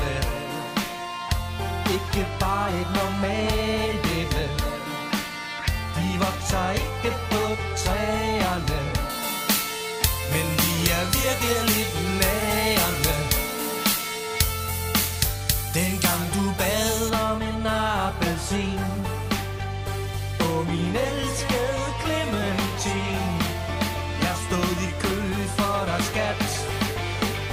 Ikke bare et normalt æble De vokser ikke på træerne Men de er virkelig Dengang du bad om en appelsin På min elskede Clementine Jeg stod i kø for dig skat